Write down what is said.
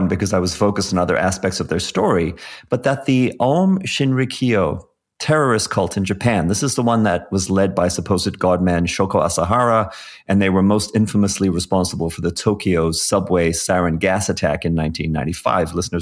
because I was focused on other aspects of their story, but that the Aum Shinrikyo terrorist cult in Japan, this is the one that was led by supposed godman Shoko Asahara, and they were most infamously responsible for the Tokyo subway sarin gas attack in 1995, listeners